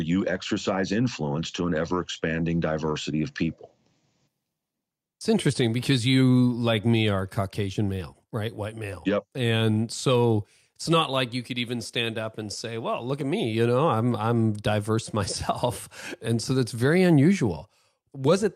you exercise influence to an ever expanding diversity of people. It's interesting because you, like me, are Caucasian male, right? White male. Yep. And so it's not like you could even stand up and say, "Well, look at me," you know, I'm I'm diverse myself, and so that's very unusual. Was it